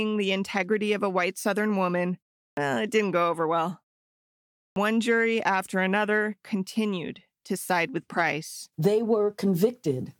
the integrity of a white Southern woman, well, it didn't go over well. One jury after another continued to side with Price. They were convicted